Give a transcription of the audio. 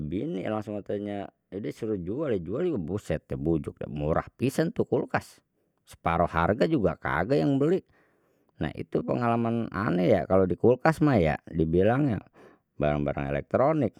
lebih ini langsung katanya jadi suruh jual ya jual juga buset bujug dah murah pisan tuh kulkas separuh harga juga kagak yang beli nah itu pengalaman aneh ya kalau di kulkas mah ya dibilangnya barang barang elektronik